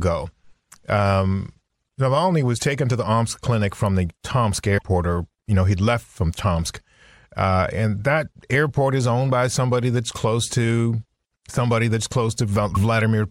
ago. Um, Navalny was taken to the Omsk clinic from the Tomsk airport, or, you know, he'd left from Tomsk. Uh, and that airport is owned by somebody that's close to somebody that's close to Vladimir